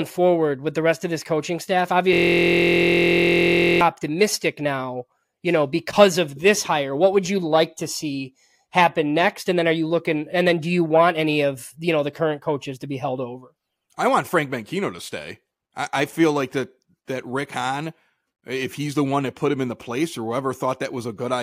forward with the rest of this coaching staff? Obviously, optimistic now, you know, because of this hire. What would you like to see happen next? And then are you looking and then do you want any of, you know, the current coaches to be held over? I want Frank Menechino to stay. I, I feel like that that Rick Hahn if he's the one that put him in the place or whoever thought that was a good